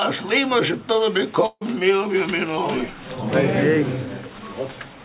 השלימה שטוב בקורב מיר Thank you.